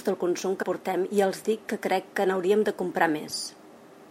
del consum portem i els dic que crec que n'hauríem de comprar més.